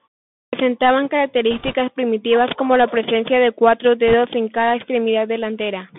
Presentaban características primitivas como la presencia de cuatro dedos en cada extremidad delantera.